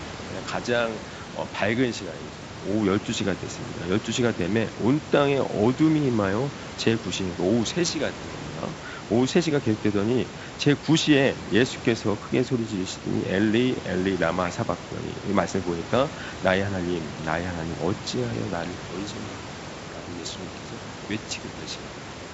가장 어, 밝은 시간이죠. 오후 12시가 됐습니다. 12시가 되매 온 땅에 어둠이 임하여 제9시니까 오후 3시가 된 겁니다. 오후 3시가 계속되더니 제9시에 예수께서 크게 소리 지르시더니 엘리 엘리 라마 사박더니 여기 말씀을 보니까 나의 하나님 나의 하나님 어찌하여 나를 버리셨나이까 라고 예수님께서 외치고 계신 거예요.